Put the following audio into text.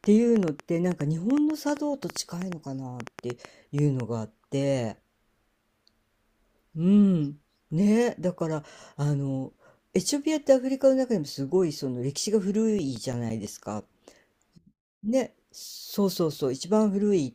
ていうのって、なんか日本の茶道と近いのかなっていうのがあって、うん。ね、だから、あの、エチオピアってアフリカの中でもすごいその歴史が古いじゃないですか。ね、そうそうそう、一番古いって